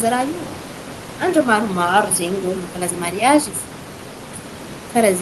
raha iô ô. Andra maromaro zen̈y mankalaza mariazy iô fô, karà